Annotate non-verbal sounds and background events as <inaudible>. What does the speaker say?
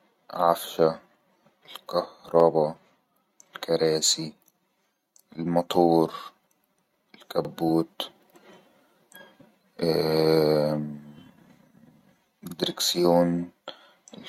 عفشة كهرباء كراسي المطور الكبوت <hesitation> دركسيون